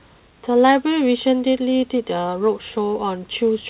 the library did a roadshow on Chew